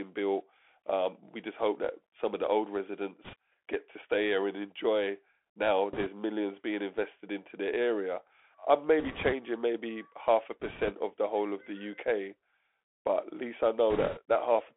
built. Um, we just hope that some of the old residents get to stay here and enjoy. Now there's millions being invested into the area. I'm maybe changing maybe half a percent of the whole of the UK but at least I know that that half a